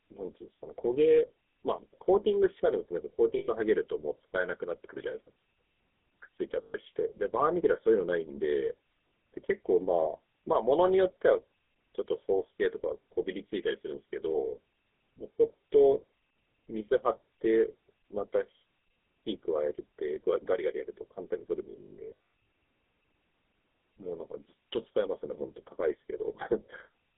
なんていうんですかね、焦げ、まあ、コーティングしてあるのと、なんかコーテ剥げるともう使えなくなってくるじゃないですか。くっついちゃっりして。で、バーミキュラそういうのないんで、で、結構まあ、まあ、ものによっては、ちょっとソース系とかこびりついたりするんですけど、もうちょっと水張って、また火加えて、ガガリガリやると簡単に取れるんで、もうなんかずっと使えますね。ほんと高いですけど。